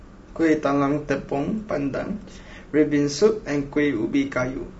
Kueh Talam Tepong Pandan Red Bean Soup and Kuih Ubi Kayu